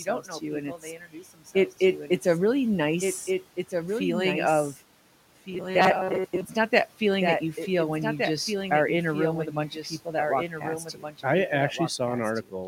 don't know people, they introduce themselves to you. And it's it it it's a really nice feeling of that it, it's not that feeling that you feel when you just are in a room with a bunch of people that walk past you. I actually saw an article